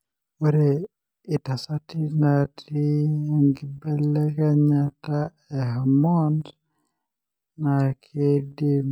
ore itasati natii enkibelekenyata e homones na kindim